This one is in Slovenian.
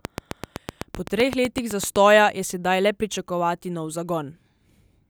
Po treh letih zastoja je sedaj le pričakovati nov zagon.